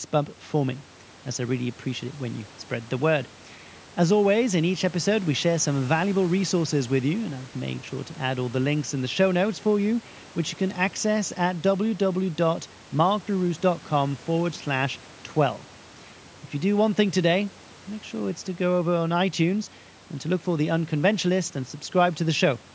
bump for me, as I really appreciate it when you spread the word. As always, in each episode, we share some valuable resources with you, and I've made sure to add all the links in the show notes for you, which you can access at www.markleruste.com forward slash 12. If you do one thing today, make sure it's to go over on iTunes and to look for The Unconventionalist and subscribe to the show.